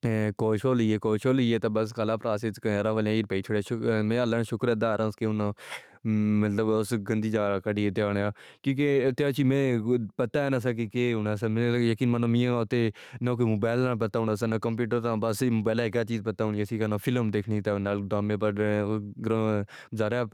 کوشاں لیے کوشاں لی ہے تبصرة پراسس کو کہا رہا ہوں۔ پیچھڑے شکریہ مین اللہ شکرادار کے مطلب اس گندی جائے کے دھیان کیونکہ تھیڈ چینگ میں بتا نہ سکتے ہیں مگر یقین مانو نہ کئی موبائل نہ بتا سا نہ کمپیوٹر تا باسی موبائل ایک چیز بتا سکی گا نہ فلم دیکھنی تھی نال ہمیں برا جاری